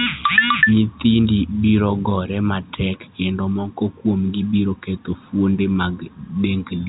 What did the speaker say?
nyithindi biro gore matek kendo moko kuomgi biro ketho fuonde mag dendgi.